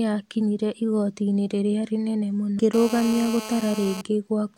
yakinyire igooti-inĩ rĩrĩa inene mũno. Rĩkĩrogamia gũtara rĩngĩ gwa